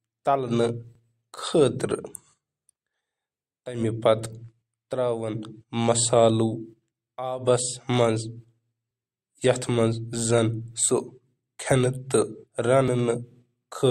خٲطرٕ ساروِی کھۄتہٕ بیکنگ، شکار، روسٹنگ، پین سیرنگ